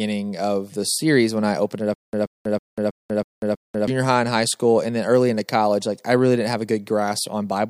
beginning of the series when I opened it up junior high and high school, and then early into college, like, I really didn't have a good grasp on Bible